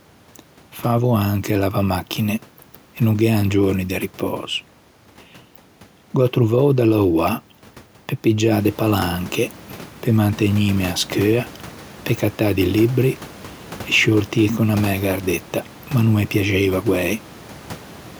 Favo anche lavamachine e no gh'ean giorni de ripöso. Gh'ò attrovou da louâ pe piggiâ de palanche pe mantegnîme à scheua, pe cattâ di libbri e sciortî con unna mæ gardetta ma no me piaxeiva guæi.